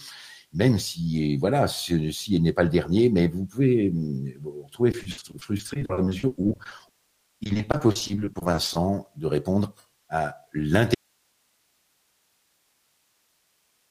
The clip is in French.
même si, voilà, si, n'est pas le dernier, mais vous pouvez hum, vous retrouver frustré dans la mesure où il n'est pas possible pour Vincent de répondre à l'intégralité sont